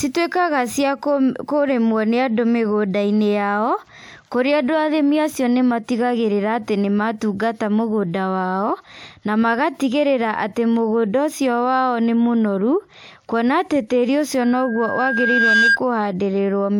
nĩcituĩkaga cia kũ kũrĩmwo nĩandũ mĩgũndainĩ yao, kũrĩa andũ arĩmi acio nĩmatigagĩrĩra atĩ nĩmatungata mũgũnda wao, na magatigĩrĩra atĩ mũgũnda ũcio wao nĩ mũnoru, kuona atĩ tĩri ũcio noguo wagĩrĩirwo nĩkũhandĩrĩrwo